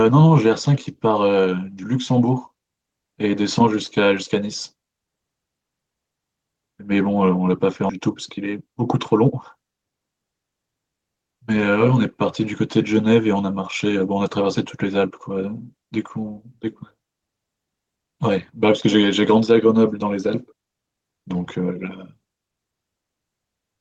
non, non, GR5, il part euh, du Luxembourg et descend jusqu'à jusqu'à Nice. Mais bon, euh, on l'a pas fait du tout parce qu'il est beaucoup trop long. Mais euh, ouais, on est parti du côté de Genève et on a marché, euh, bon, on a traversé toutes les Alpes, quoi. Dès qu'on, dès qu'on- Ouais, bah, parce que j'ai j'ai grandi à Grenoble dans les Alpes. Donc, euh, là-